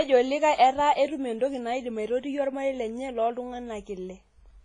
Nejo likai etaa etum entoki naidim aitotiyie ormarei lenye loontung'anak ile